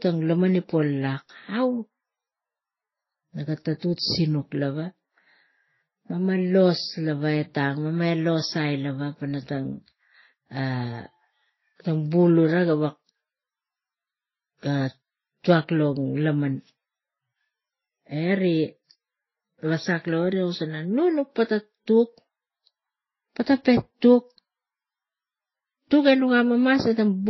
ta ta laman bgi palak au naga tatut sinuk sinuk lava mena los lava etang mena elosai lava pana tang bul uva ga tuak lo laman eh ri wasak lava riga kus pana au ru nuk pata tuk enuk nangas eta